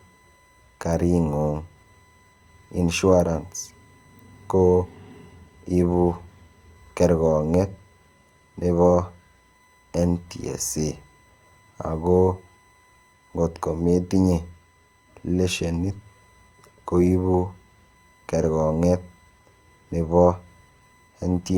karinguung insurance ko ibuu kergongeet nebo National Transport and Safety Authority, ago ngot kometinye leshenit koibu kergonget nebo National Transport and